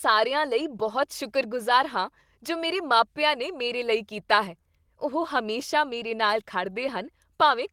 ਸਾਰਿਆਂ ਲਈ ਬਹੁਤ ਸ਼ੁਕਰਗੁਜ਼ਾਰ ਹਾਂ ਜੋ ਮੇਰੇ ਮਾਪਿਆਂ ਨੇ ਮੇਰੇ ਲਈ ਕੀਤਾ ਹੈ। ਉਹ ਹਮੇਸ਼ਾ ਮੇਰੇ ਨਾਲ ਖੜ੍ਹਦੇ ਹਨ ਭਾਵੇਂ